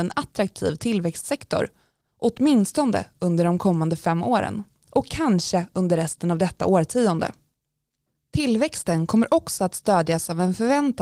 en attraktiv tillväxtsektor, åtminstone under de kommande fem åren och kanske under resten av detta årtionde. Tillväxten kommer också att stödjas av en förväntad